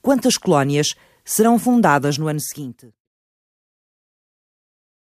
quantas colónias serão fundadas no ano seguinte. Em 2015, nós já estávamos